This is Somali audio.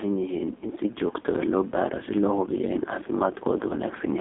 baahan yihiin in si joogto ah loo baaro si loo hubiyo in caafimaadkoodu wanaagsan